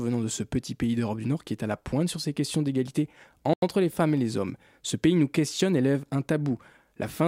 venant de ce petit pays d'Europe du Nord qui est à la pointe sur ces questions d'égalité entre les femmes et les hommes. Ce pays nous questionne et lève un tabou, la fin